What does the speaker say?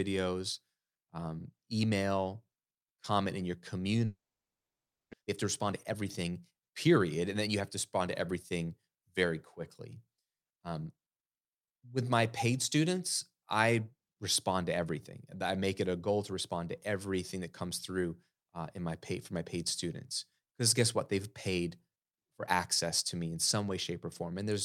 videos, um, email, comment in your communities. They have to respond to everything, period. And then you have to respond to everything very quickly. Um, with my paid students, I respond to everything. I make it a goal to respond to everything that comes through uh, in my pay for my paid students. Because guess what? They've paid for access to me in some way, shape, or form. And there's